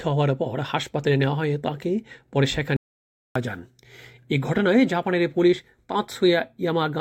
হওয়ার পর হাসপাতালে নেওয়া হয় তাকে পরে সেখানেই যান এই ঘটনায় জাপানের পুলিশ পাঁচসুয়া ইয়ামাগামি